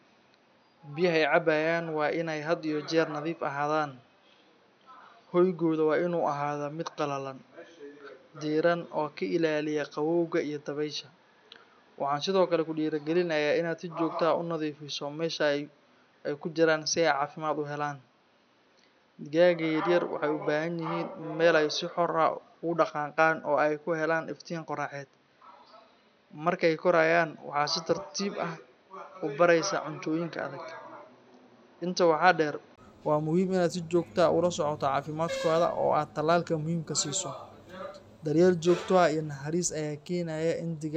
biyaha ee cabayan waa in ee had iyo jer nadhiif ahadhan hoygodha waa in u noqda mid qalalan diran oo ka ilaliya qawowga iyo dawesha waxan sithokale kudira galinaya si jogto ah u nadhifiso ee ku jiran si ee cafimaad u helan digaga yar yar waxee u bahan yihin meel ee si xor ah qan qan oo ee ku helan qoraxed marke korayan waxaa si tartiib ah ubareysa cuntoyinka adhag inta waxaa deer waa muhiim In aa si jogto ah ula socoto cafimaadkodha oo aa talal muhiim kasiso daryeel jogto ah iyo naxaris aya kenaya in